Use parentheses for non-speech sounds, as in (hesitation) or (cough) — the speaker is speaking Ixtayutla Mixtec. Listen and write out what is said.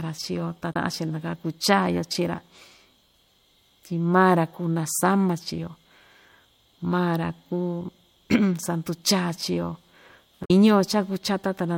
chii‑yo ta taꞌan‑chi na kaku chaa‑yo chiꞌi‑ra tyi maa‑ra kuu nasama chii‑yo maa‑ra kuu (hesitation) sandu chaa chii‑yo iñi‑yo chaa ikuu chata ta